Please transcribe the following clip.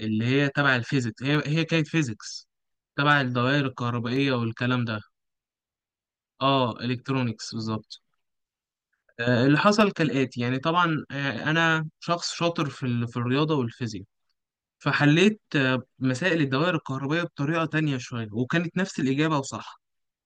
اللي هي تبع الفيزيكس هي هي كانت فيزيكس تبع الدوائر الكهربائية والكلام ده اه الكترونيكس بالظبط آه، اللي حصل كالآتي يعني طبعا آه، أنا شخص شاطر في ال- في الرياضة والفيزياء فحليت آه، مسائل الدوائر الكهربائية بطريقة تانية شوية وكانت نفس الإجابة وصح